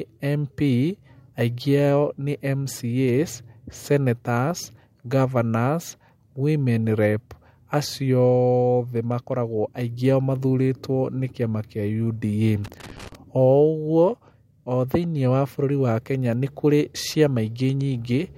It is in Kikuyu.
MP, aingĩ ao nĩ MCAs, senators, governors, women rep acio othe aingĩ ao makoragwo mathurĩtwo nĩ kĩama kĩa UDA. O uguo, o thĩiniĩ wa bũrũri wa Kenya ni kũrĩ ciama ingĩ nyingĩ.